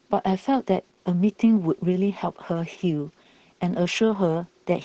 but I felt that a meeting would really help her heal and assure her that